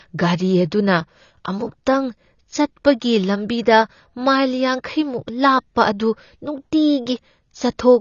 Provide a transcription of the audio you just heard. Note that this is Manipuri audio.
ꯒꯥꯔꯤ ꯑꯗꯨꯅ ꯑꯃꯨꯛꯇꯪ ꯆꯠꯄꯒꯤ ꯂꯝꯕꯤꯗ ꯃꯥꯏꯜ ꯌꯥꯡꯈꯩꯃꯨꯛ ꯂꯥꯞꯄ ꯑꯗꯨ ꯅꯨꯡꯇꯤꯒꯤ ꯆꯠꯊꯣꯛ